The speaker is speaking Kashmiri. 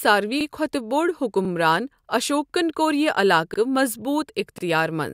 ساروےٕ کھۄتہٕ بوٚڈ حُکمران اشوکَن کوٚر یہِ علاقَہٕ مضبوٗط اِختیار منٛز۔